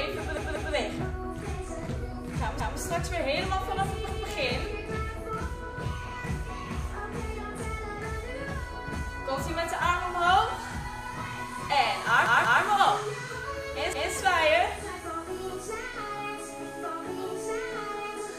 Hey. hair,